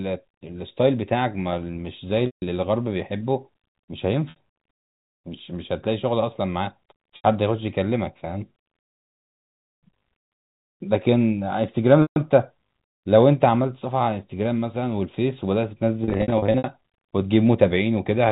ال- الستايل بتاعك ما مش زي اللي الغرب بيحبه مش هينفع مش مش هتلاقي شغل اصلا معاه مفيش حد هيخش يكلمك فاهم لكن على انستجرام انت لو انت عملت صفحه على انستجرام مثلا والفيس وبدات تنزل هنا وهنا وتجيب متابعين وكده